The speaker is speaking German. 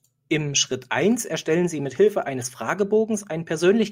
In Schritt eins erstellen Sie mithilfe eines Fragebogens ein Persönlichkeitsprofil